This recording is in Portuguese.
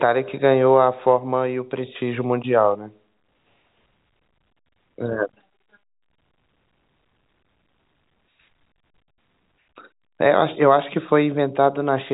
Itália que ganhou a forma e o prestígio mundial, né? É, eu acho eu acho que foi inventado na China